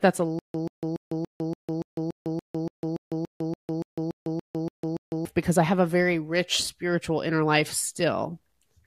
that's a little because I have a very rich spiritual inner life still.